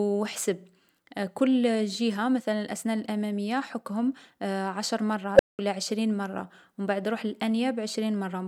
و احسب، كل جيهة مثلا الأسنان الأمامية حكهم عشر مرات ولا عشرين مرة. و مبعد روح للأنياب عشرين مرة. و